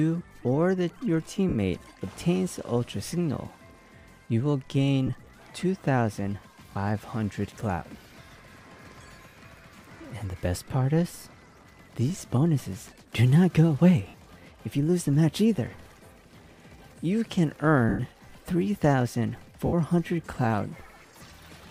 or the, your teammate obtains the ultra signal, you will gain 2500 clout. And the best part is, these bonuses do not go away if you lose the match either. You can earn 3400 clout